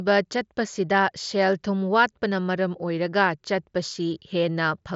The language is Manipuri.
ꯊꯤꯕ ꯆꯠꯄꯁꯤꯗ ꯁꯦꯜꯊꯨꯝ ꯋꯥꯠꯄꯅ ꯃꯔꯝ ꯑꯣꯏꯔꯒ ꯆꯠꯄꯁꯤ ꯍꯦꯟꯅ